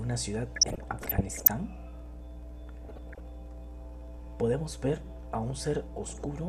una ciudad en Afganistán podemos ver a un ser oscuro